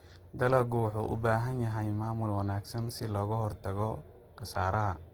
Dalaggu wuxuu u baahan yahay maamul wanaagsan si looga hortago khasaaraha.